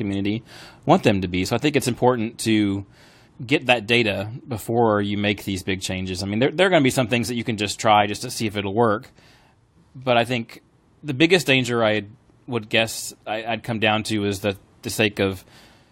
community want them to be. So I think it's important to get that data before you make these big changes. I mean, there, there are going to be some things that you can just try just to see if it'll work. But I think the biggest danger I would guess I, would come down to is that the sake of